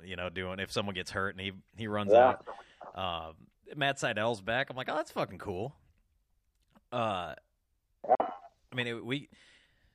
You know, doing if someone gets hurt and he he runs yeah. out. Uh, Matt Sydal's back. I'm like, oh, that's fucking cool. Uh, I mean, it, we